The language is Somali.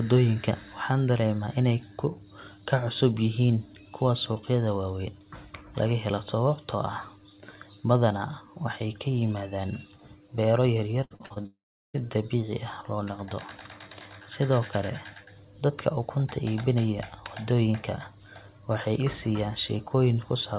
waddooyinka waxaan dareemaa inay ka cusub yihiin kuwa suuqyada waaweyn laga helo sababtoo ah badanaa waxay ka yimaadaan beero yaryar oo dabiici ah loo dhaqdo. Sidoo kale dadka ukunta iibinaya waddooyinka waxay i siiyaan sheekooyin ku